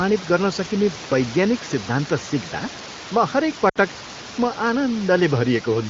प्रमाणित गर्न सकिने वैज्ञानिक सिद्धान्त सिक्दा म हरेकपटक म आनन्दले भरिएको